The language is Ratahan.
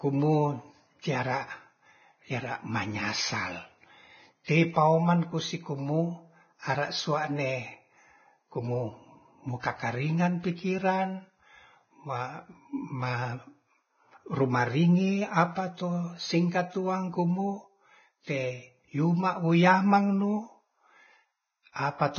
kumu tiara manyasal tepaoman tusikumu ara sua'ne kumu mukakaringan pikiran ma-ma rumaringi apato singkat tuang kumu te yuma wuyamang nu apato